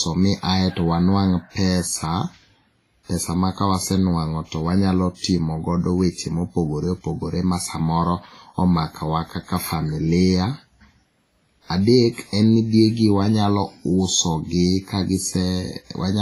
mi aeto wanuang' pesa , pesa ma kawasenuang'o to wanyalo timo godo weche mopogore opogore, ma samoro omakowa kaka familia. Adek en ni diegi wanyalo usogi ka gise wanyalo